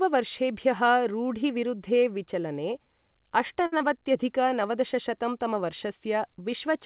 पूर्ववर्षेभ्यः रूढिविरुद्धे विचलने, अष्टनवत्यधिक नवदशशतं तमवर्षस्य